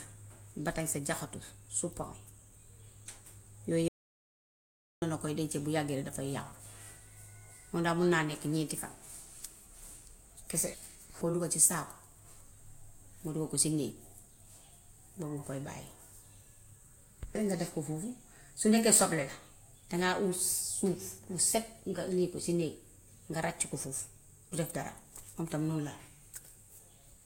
batañsa, jaxatu, suppome. Yooy na noo koy dencee bu yàggee rekk dafay yàqu. Moom daal man naa nekk ñeenti fan kese. Foo dugal ci saaku,. nga dugal ko ci néeg boob nga koy bàyyi nga def ko foofu. Su nekkee soble la dangaa ut suuf bu set nga dugal ko ci néeg, nga ràcc ko foofu, du def dara. Moom tam noon la.